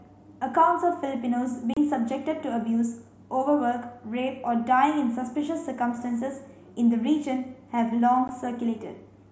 accounts of Filipinos being subjected to abuse overwork rape or dying in suspicious circumstances in the region have long circulated